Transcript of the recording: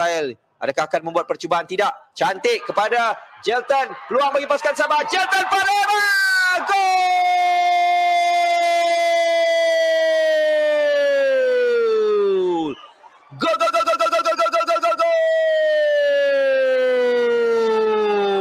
Fazail. Adakah akan membuat percubaan? Tidak. Cantik kepada Jelton. Peluang bagi pasukan Sabah. Jelton Palema! Gol! Gol, gol, gol, gol, gol, gol, gol, gol, gol, gol!